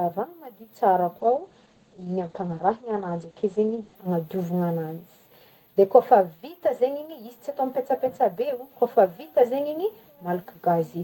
araha madio tsara akao igny ampagnarahigny agnanjy ake zegny agnadiovagna agnanjy de kôfa vita zegny igny izy tsy atao mipetsapetsa be o kôfa vita zegny igny malaka gazety